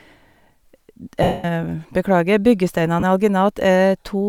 d Beklager, byggesteinene i alginat er to